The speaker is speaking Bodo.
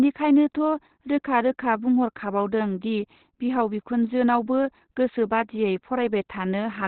बिनिखायनोथ रोखा रोखा बुंहरखाबावदों दि बिहाव बिखुनजोनावबो गोसो बादियै फरायबाय थानो